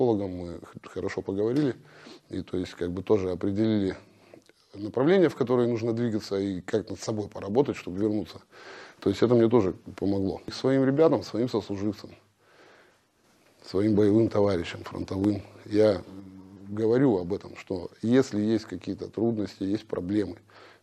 психологом, мы хорошо поговорили, и то есть как бы тоже определили направление, в которое нужно двигаться и как над собой поработать, чтобы вернуться. То есть это мне тоже помогло. И своим ребятам, своим сослуживцам, своим боевым товарищам фронтовым я говорю об этом, что если есть какие-то трудности, есть проблемы